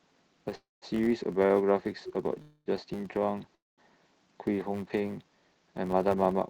A series of biographies about Justin Zhuang Kwek Hong Png and Mardan Mamat